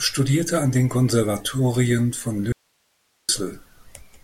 studierte an den Konservatorien von Lüttich Brüssel.